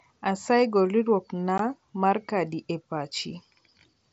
asayi gol leruok na mar kadi e pochi